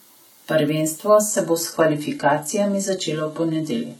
Prvenstvo se bo s kvalifikacijami začelo v ponedeljek.